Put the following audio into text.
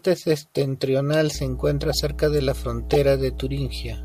septentrional se encuentra cerca de la frontera de Turingia.